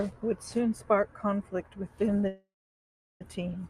would soon spark conflict within the team.